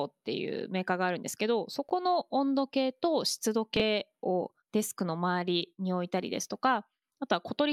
っていうメーカーがあるんですけど、そこの温度計と湿度計をデスクの周りに置いたりですとか、あとは小鳥